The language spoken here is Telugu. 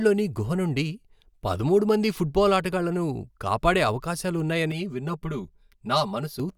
గుహ నుండి పదమూడు మంది ఫుట్బాల్ ఆటగాళ్లను కాపాడే అవకాశాలు ఉన్నాయని విన్నప్పుడు నా మనసు